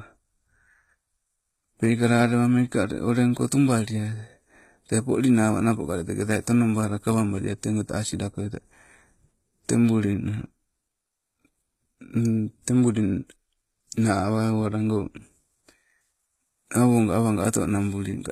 Peekala alewa mekeka olenko tubaliai. Tee polinawai nappo teketai tonobala kawabaliai tegoita silakoi, awogo awaga otonabulinka